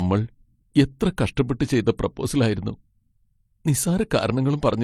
നമ്മൾ എത്ര കഷ്ടപ്പെട്ട് ചെയ്ത പ്രൊപ്പോസൽ ആയിരുന്നു, നിസ്സാര കാരണങ്ങളും